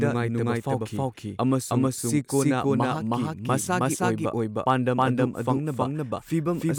ꯅꯨꯡꯉꯥꯏꯇꯕ ꯐꯥꯎꯈꯤ ꯑꯃꯁꯨꯡ ꯁꯤꯀꯣꯅ ꯃꯍꯥꯛꯀꯤ ꯃꯁꯥꯒꯤ ꯑꯣꯏꯕ ꯄꯥꯟꯗꯝ ꯑꯗꯨ ꯐꯪꯅꯕ ꯐꯤꯚꯝ